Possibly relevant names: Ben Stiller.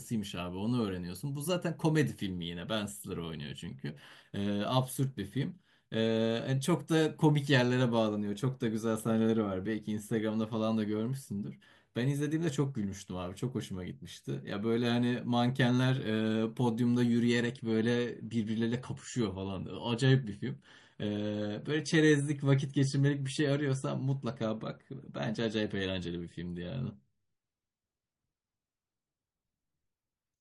parçasıymış abi onu öğreniyorsun bu zaten komedi filmi yine Ben Stiller oynuyor çünkü Ee, absürt bir film ee, hani çok da komik yerlere bağlanıyor. Çok da güzel sahneleri var. Belki Instagram'da falan da görmüşsündür. Ben izlediğimde çok gülmüştüm abi. Çok hoşuma gitmişti. Ya böyle hani mankenler e, podyumda yürüyerek böyle birbirleriyle kapışıyor falan. Acayip bir film. Ee, böyle çerezlik, vakit geçirmelik bir şey arıyorsan mutlaka bak. Bence acayip eğlenceli bir filmdi yani.